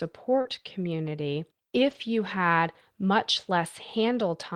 support community if you had much less handle